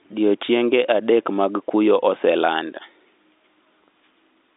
Diochienge adek mag kuyo oseland